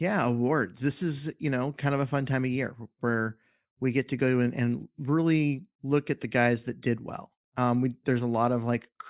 yeah, awards. This is, you know, kind of a fun time of year where we get to go and, and really look at the guys that did well. Um, we, there's a lot of like